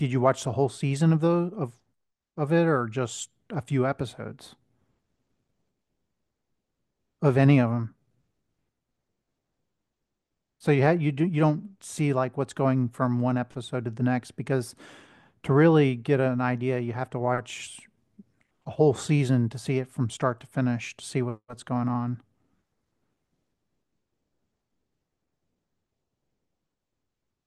did you watch the whole season of those of of it, or just a few episodes of any of them? So you had you do you don't see like what's going from one episode to the next because to really get an idea, you have to watch a whole season to see it from start to finish to see what, what's going on.